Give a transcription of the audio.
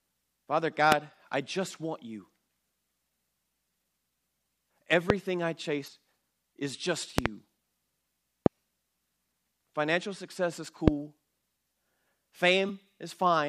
Father God, I just want you. Everything I chase is just you. Financial success is cool. Fame is fine.